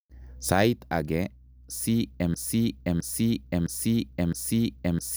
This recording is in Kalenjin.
Saait age CML